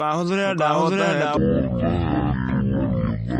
Ndũkahũthĩre dawa ũtahetwo rũtha nĩ dagĩtari